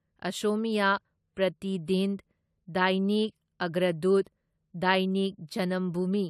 Asomiya Pratidin, Dainik Agradoot, Dainik Janambhumi,